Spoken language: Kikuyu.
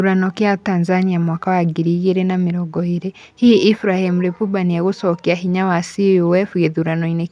Ũthuurano wa Tanzania mwaka wa ngiri igĩrĩ na mĩrongo ĩĩrĩ: Hihi Ibrahim Lipumba nĩ egũcokia hinya wa CUF gĩthuranoinĩ